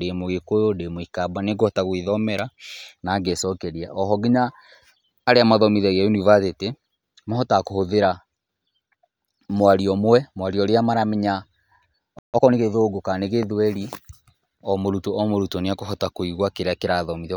ndĩ mũgĩkũyũ , ndĩmũikamba , nĩ ngũhota gwĩthomera na ngecokeria, oho nginya arĩa mathomithagia yunivacĩtĩ, mahotaga kũhũthĩra mwario ũmwe , mwario ũrĩa maramenya okorwo nĩ gĩthũngũ kana nĩ gĩthweri , o mũrutwo o mũrutwo nĩ akũhota kũigwa kĩrĩa kĩrathomitho,